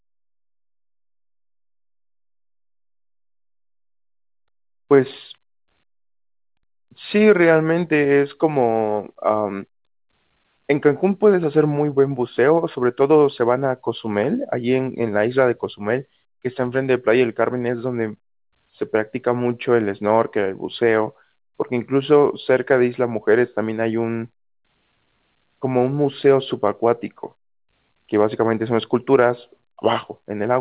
Pues sí, realmente es como, am, en Cancún puedes hacer muy buen buceo, sobre todo se van a Cozumel, allí en, en la isla de Cozumel, que está enfrente de Playa del Carmen, es donde se practica mucho el snorkel, el buceo, porque incluso cerca de Isla Mujeres también hay un, como un museo subacuático, que básicamente son esculturas abajo, en el